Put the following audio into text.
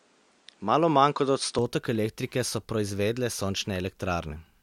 Malo manj kot odstotek elektrike so proizvedle sončne elektrarne.